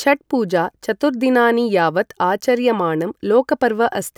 छठ पूजा चतुर्दिनानि यावद् आचर्यमाणं लोकपर्व अस्ति।